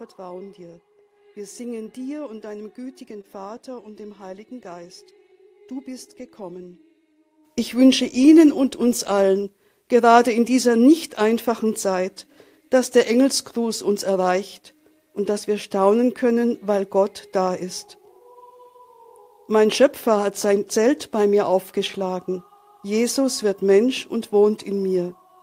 vertrauen dir. Wir singen dir und deinem gütigen Vater und dem Heiligen Geist. Du bist gekommen. Ich wünsche Ihnen und uns allen, gerade in dieser nicht einfachen Zeit, dass der Engelsgruß uns erreicht und dass wir staunen können, weil Gott da ist. Mein Schöpfer hat sein Zelt bei mir aufgeschlagen. Jesus wird Mensch und wohnt in mir.